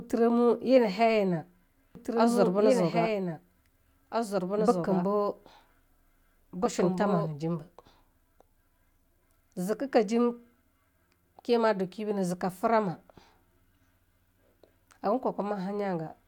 kutherah mu yena hayena azur benei zeoga bekembo ka shon eing thama eing jimbei, zeka kajim ke ma do kibi nei zeka trama, hangan kokwama haei nyaga,